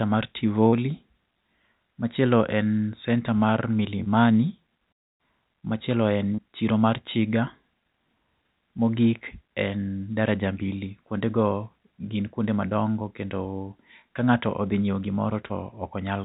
mar Tivoli, machielo en centre mar Milimani, machielo en chiro mar Chiga, mogik en Daraja Mbili. Kwonde go gin kwonde madongo kendo, ka ng'ato odhinyiewo gimoro to okonyal